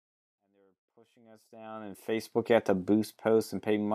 and they're pushing us down, and Facebook you have to boost posts and pay money